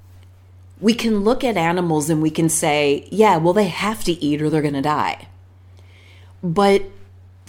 We can look at animals and we can say, yeah, well they have to eat or they're going to die. But